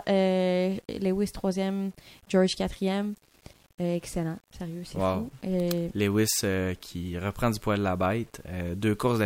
Lewis 3 George quatrième. excellent, sérieux, c'est fou. Lewis qui reprend du poil de la bête. deux courses